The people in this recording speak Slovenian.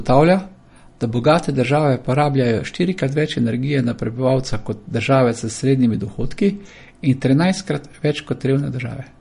ugotavlja, da bogate države porabljajo štirikrat več energije na prebivalca kot države s srednjimi dohodki in trinajstkrat več kot revne države.